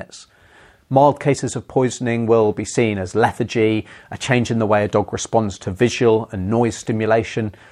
minutes. Mild cases of poisoning will be seen as lethargy, a change in the way a dog responds to visual and noise stimulation,